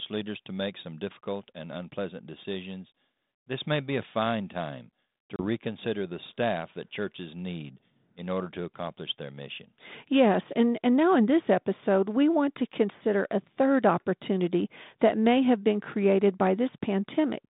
leaders to make some difficult and unpleasant decisions, this may be a fine time to reconsider the staff that churches need in order to accomplish their mission. Yes, and, and now in this episode, we want to consider a third opportunity that may have been created by this pandemic.